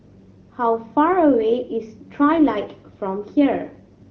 how far away is Trilight from here